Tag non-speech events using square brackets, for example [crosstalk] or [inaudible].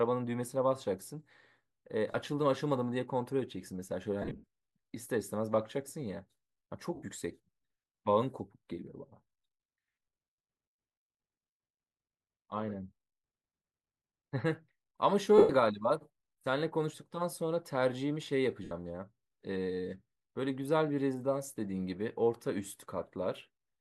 arabanın düğmesine basacaksın. E, açıldı mı açılmadı mı diye kontrol edeceksin mesela şöyle hani ister istemez bakacaksın ya. Ha, çok yüksek bağın kopuk geliyor bana. Aynen. [laughs] Ama şöyle galiba senle konuştuktan sonra tercihimi şey yapacağım ya. Ee, böyle güzel bir rezidans dediğin gibi orta üst katlar.